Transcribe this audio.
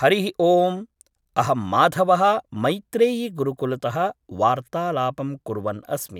हरिः ओम् अहं माधवः मैत्रेयी गुरुकुलतः वार्तालापं कुर्वन् अस्मि